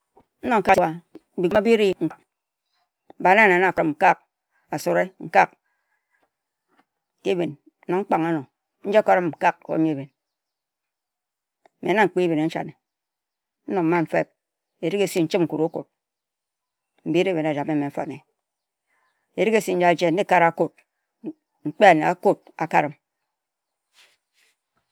n-kak bi-yu, m-b-ie bi-gume, asu rie na ako-rim, n-kak nji eko-rim nkak ka ebhin meh na m-kpi ebhin-ni-channe. Nkok n-kui erig e-nok esi, n-kut erig e-nok esi,